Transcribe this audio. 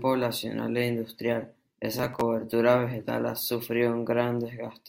poblacional e industrial esa cobertura vegetal ha sufrido un gran desgaste.